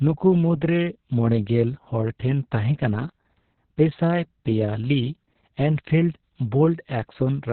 ᱱᱩᱠᱩ ᱢᱩᱫᱨᱮ ᱢᱚᱲᱮᱜᱮᱞ ᱦᱚᱲ ᱴᱷᱮᱱ ᱛᱟᱦᱮᱸ ᱠᱟᱱᱟ ᱯᱮᱥᱟᱭ ᱯᱮᱭᱟ ᱞᱤᱼᱮᱱᱯᱷᱤᱞᱰ ᱵᱳᱞᱴᱼᱮᱠᱥᱚᱱ